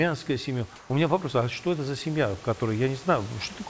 армянскую семью. У меня вопрос, а что это за семья, которую я не знаю? Что такое